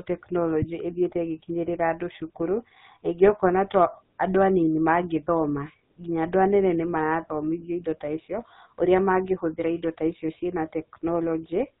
teknorojĩ ĩthiĩte ĩgĩkinyĩrĩra andũ cũkũrũ, rĩngĩ okona to andũ anini mangĩthoma, nginya andũ anene nĩmarathomio indo ta icio, ũrĩa mangĩhũthĩra indo ici cina teknorojĩ,